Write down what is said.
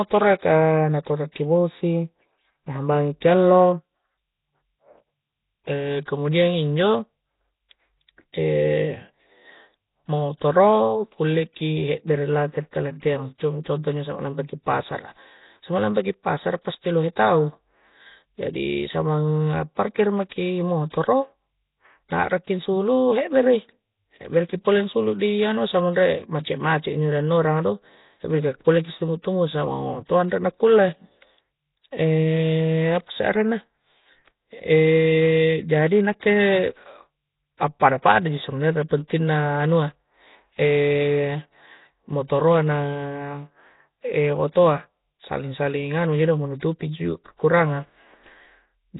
motoro iya ka na torakki bosi na hambangi ki allo kemudiang injo motoro kulle ki hekbere lante ri kallanteanga con-contoh injo sampang lampa ki pasara sampang lampaki pasara pasti lohe tau jadi samang a' parkir maki motoro, na akrakki nsulu hekberei hekbereki pole ansulu di anua sampang riek macet-macet injo ri annorang a do hekbereki ka kulle ki sitambu-tambusu samang oto anre na kulle apasse arenna jadi nakke appada-pada ji sebenarna pentingna anua motoro a na otoa saling-saling anu ji do menutupi ji juga kekurangang